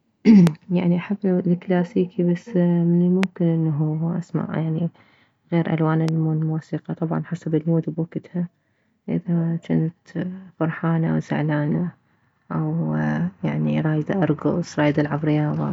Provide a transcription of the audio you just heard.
يعني احب الكلاسيكي بس من الممكن انه اسمع يعني غير الوان من الموسيقى طبعا حسب المود بوكتها اذا جنت فرحانة او زعلانة او يعني رايدة اركص رايدة العب رياضة